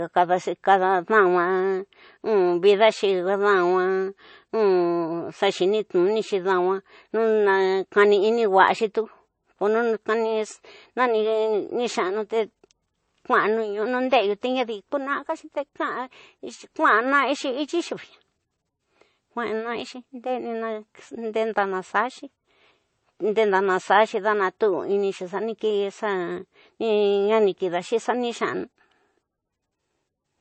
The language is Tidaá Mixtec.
kadaxi, kada dana vida xi, danwa xa xini xini tnunixi dana, nu na kañini waxaxi tuku. Ñamiñi ñxa kanu te kuaran tuvegege ne nadi kuea xi kuna'axi te kua'a naixi ityixi, kuarañaxi endeseñi nde ña naxaxi, nde da naxaxi, da na tuu inixixanikixa ñadi kidaxi xa ni xa'anu.